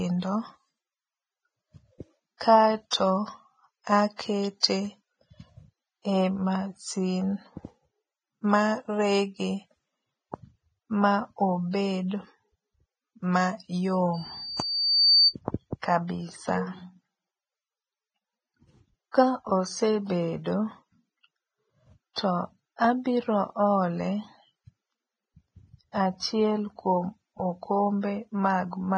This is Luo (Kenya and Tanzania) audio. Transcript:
tindo kaeto akete e masin marege ma obed mayom kabisa. Ka osebedo to abiro ole achiel kuom okombe mag